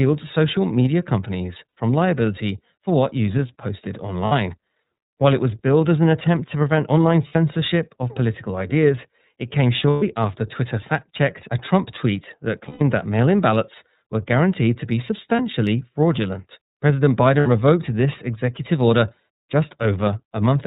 shield social media companies from liability for what users posted online. While it was billed as an attempt to prevent online censorship of political ideas, it came shortly after Twitter fact checked a Trump tweet that claimed that mail in ballots were guaranteed to be substantially fraudulent. President Biden revoked this executive order just over a month